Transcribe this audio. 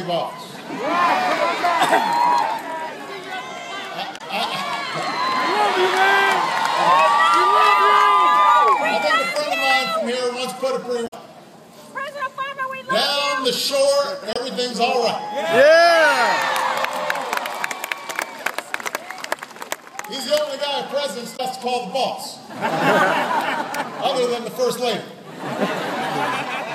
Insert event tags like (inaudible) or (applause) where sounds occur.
leave office. I, I, I, I think a friend of mine from here once put it pretty well. President Obama, we love Down the shore, everything's all right. yeah. He's the only guy president still has to call the boss, (laughs) other than the first lady.